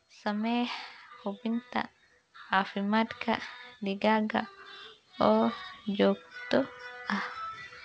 Samee hubinta caafimaadka digaaga oo joogto ah.